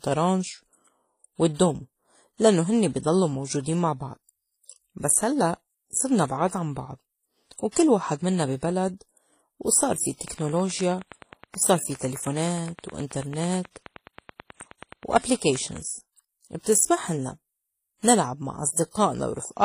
والشّطرنج والدّومو لأنّو هنّي بي ضلّو موجودين مع بعض، بس هلّأ صِرنا بعاد عن بعض وكِل واحد مِنّا بي بلد وصار في تكنولوجيا وصار في تليفونات وإنترنت و applications بتسمحلنا نلعب مع أصدقائنا ورفئاتنا